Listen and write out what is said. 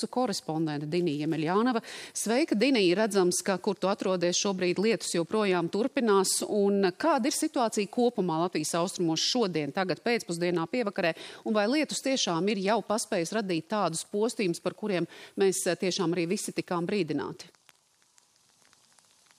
korespondente Dinija Meļānava. Sveika, Dinija! Redzams, ka kur tu atrodies šobrīd lietus joprojām turpinās, un kāda ir situācija kopumā Latvijas austrumos šodien, tagad pēcpusdienā pievakarē, un vai lietus tiešām ir jau paspējis radīt tādus postījumus, par kuriem mēs eh, tiešām arī visi tikām brīdināti?